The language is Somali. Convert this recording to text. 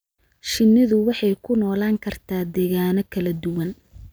Shinnidu waxay ku noolaan kartaa deegaanno kala duwan.